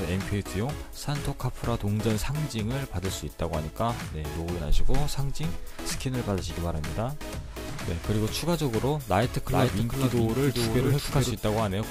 m p 8용 산토카프라 동전 상징을 받을 수 있다고 하니까 네 로그인 하시고 상징 스킨을 받으시기 바랍니다 네, 그리고 추가적으로 나이트클럽 인기도를 두 배로 획득할 수 있다고 하네요.